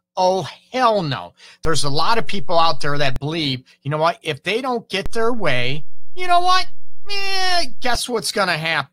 Oh, hell no. There's a lot of people out there that believe, you know what, if they don't get their way, you know what, eh, guess what's going to happen?